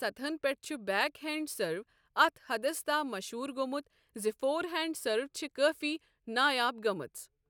سطحن پٮ۪ٹھ چھُ بیک ہینڈ سرو اتھ حدس تام مشہوٗر گوٚومُت زِ فور ہینڈ سروٕ چھِ کٲفی نایاب گٔمٕژ۔